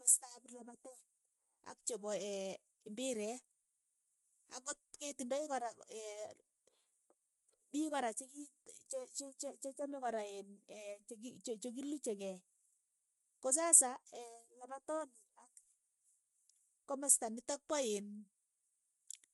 komastap lapatet. Ak chepo een mbireet, ang'ot ketindoi kora piik kora chiki che- che- che chame kora iin che- che- che kiluchekei, ko sasa lapatoni ak komasta nito pa iin